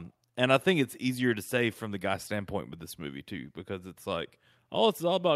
and I think it's easier to say from the guy's standpoint with this movie too, because it's like, oh, it's all about